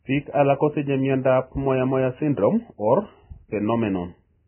Pik alak kosiche miondap moyamoya syndrome or phenomenon.